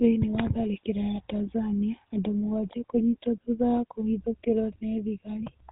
Thĩiniĩ wa tharĩkĩro ya Tanzania, andũmũgwanja kũnyitwo thutha wa kũhithukĩrwo nĩ thĩgari.